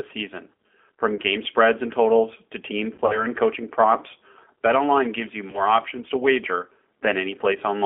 season. From game spreads and totals to team, player, and coaching props, Bet Online gives you more options to wager than any place